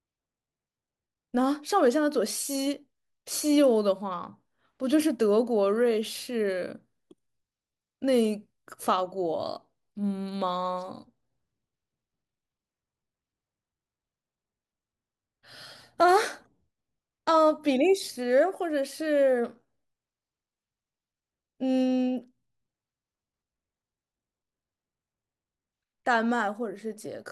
那、上北下南左西，西欧的话，不就是德国、瑞士、那法国，嗯吗？啊，呃，比利时或者是嗯丹麦或者是捷